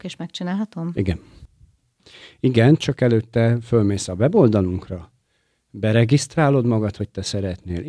és megcsinálhatom? Igen. Igen, csak előtte fölmész a weboldalunkra, beregisztrálod magad, hogy te szeretnél